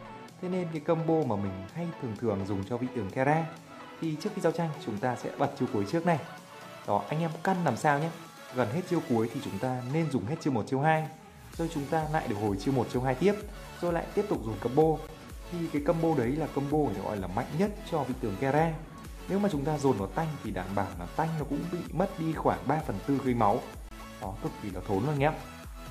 thế nên cái combo mà mình hay thường thường dùng cho vị tướng Kera, thì trước khi giao tranh chúng ta sẽ bật chiêu cuối trước này đó anh em căn làm sao nhé gần hết chiêu cuối thì chúng ta nên dùng hết chiêu một, chiêu hai, rồi chúng ta lại được hồi chiêu một, chiêu hai tiếp rồi lại tiếp tục dùng combo thì cái combo đấy là combo gọi là mạnh nhất cho vị tướng Kera nếu mà chúng ta dồn nó tanh thì đảm bảo là tanh nó cũng bị mất đi khoảng 3 phần tư gây máu đó cực kỳ là thốn luôn nhé